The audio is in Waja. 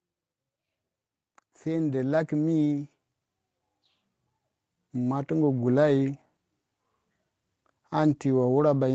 sei inde laki mi in muating gulei angi in tiwe wurei bayi